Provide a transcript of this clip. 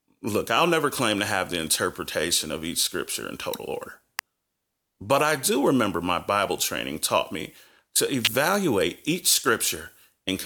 Look, I'll never claim to have the interpretation of each scripture in total order. But I do remember my Bible training taught me to evaluate each scripture in